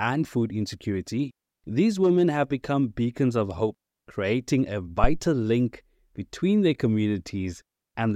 and food insecurity, these women have become beacons of hope, creating a vital link between their communities and